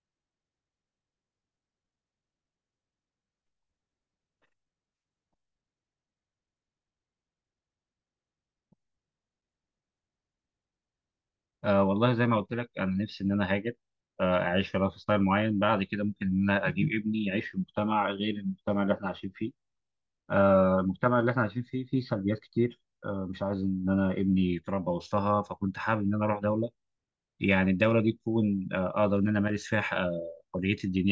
آه والله زي ما قلت لك انا نفسي ان انا هاجر آه، اعيش في لايف ستايل معين بعد كده ممكن ان انا اجيب ابني يعيش في مجتمع غير المجتمع اللي احنا عايشين فيه آه، المجتمع اللي احنا عايشين فيه فيه سلبيات كتير آه، مش عايز ان انا ابني يتربى وسطها فكنت حابب ان انا اروح دوله يعني الدوله دي تكون آه، اقدر ان انا امارس فيها آه، حريتي الدينيه